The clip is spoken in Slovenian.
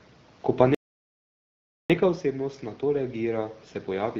Ko pa neka osebnost na to reagira, se pojavi črna